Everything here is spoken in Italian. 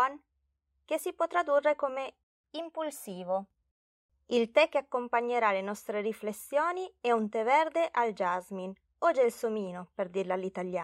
che si può tradurre come impulsivo. Il tè che accompagnerà le nostre riflessioni è un tè verde al jasmine o gelsomino per dirla all'italiana